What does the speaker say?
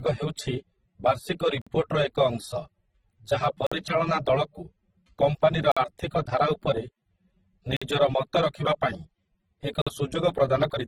ହେଉଛି ବାର୍ଷିକ ରିପୋର୍ଟର ଏକ ଅଂଶ, ଯାହା ପରିଚାଳନା ଦଳକୁ କମ୍ପାନୀର ଆର୍ଥିକ ଧାରା ଉପରେ ନିଜର ମତ ରଖିବା ପାଇଁ ଏକ ସୁଯୋଗ ପ୍ରଦାନ